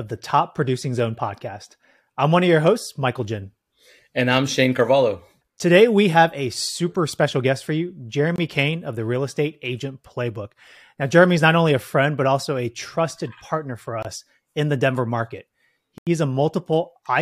of the Top Producing Zone podcast. I'm one of your hosts, Michael Jin. And I'm Shanne Carvalho. Today, we have a super special guest for you, Jeremy Kane of the Real Estate Agent Playbook. Now, Jeremy's not only a friend, but also a trusted partner for us in the Denver market. He's a multiple